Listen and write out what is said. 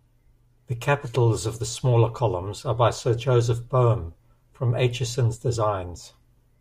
The capitals of the smaller columns are by Sir Joseph Boehm, from Aitchison's designs.